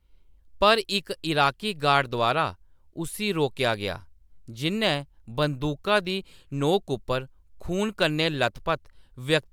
पर इक इराकी गार्ड द्वारा उस्सी रोकेआ गेआ, जिʼन्नै बंदूका दी नोक उप्पर खून कन्नै लथपथ व्यक्ति